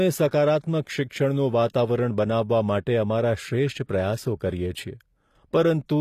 સકારાત્મક શિક્ષણનું વાતાવરણ બનાવવા માટે અમારા શ્રેષ્ઠ પ્રયાસો કરીએ છીએ, પરંતુ